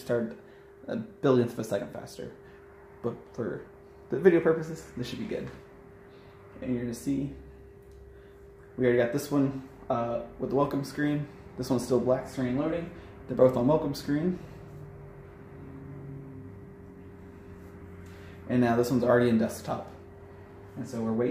started a billionth of a second faster. But for the video purposes, this should be good. And you're gonna see, we already got this one uh, with the welcome screen. This one's still black screen loading. They're both on welcome screen. And now this one's already in desktop. And so we're waiting